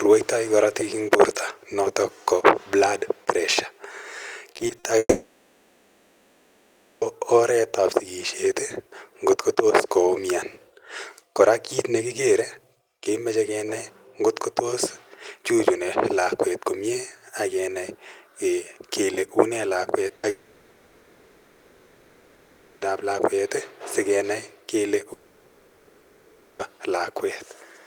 rwoito korotik en borto notok ko Blood Pressure ,kiit ake oret ab sikisiet kotko tos koumian kora kemoche kenai kotkochuchuni lakwet komie akenai kole une lakwet kiloisiek sikenai kole lakwet.